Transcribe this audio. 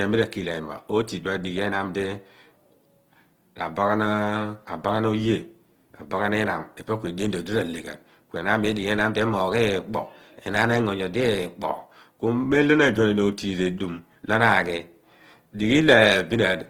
bo ku mi rakiilaany ghan bo ootirh adoghi ehaam di rabaghan raba ghan oye rabaghan ihnami epe ku edien di oid r'ahle ghan ki ehnam mo edighi ehnam di emoogh akpo enaam engo nyodi ikpo ku mem lo na aazuanaan ootiirh edum di na aghi dighi leeph bin